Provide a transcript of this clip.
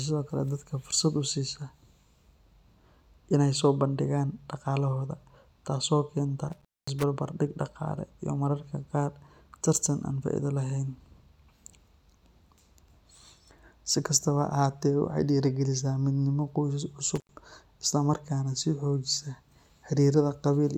waxeey dadka fursad usiisa daqaalahooda iyo mararka qaar tartan,